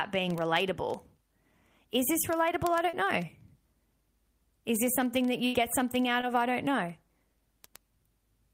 being relatable is this relatable? I don't know. Is this something that you get something out of? I don't know. But